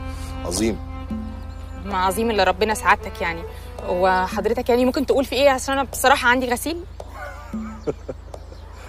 عظيم ما عظيم اللي ربنا سعادتك يعني هو حضرتك يعني ممكن تقول في ايه عشان انا بصراحه عندي غسيل